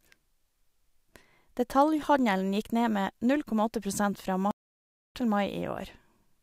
Detaljhandelen gikk ned med 0,8 prosent fra mai til mai i år.